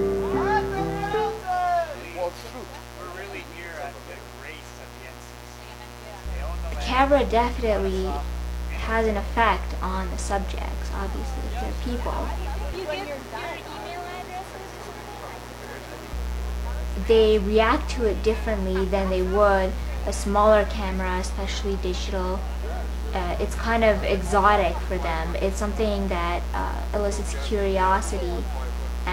It was true. camera definitely has an effect on the subjects, obviously, if they're people. They react to it differently than they would a smaller camera, especially digital. Uh, it's kind of exotic for them. It's something that uh, elicits curiosity